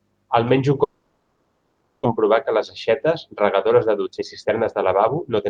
Almenys un comprovar que les aixetes, regadores de dutxa i cisternes de lavabo no